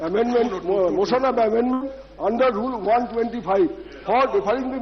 amendment, motion of amendment under Rule 125 for referring the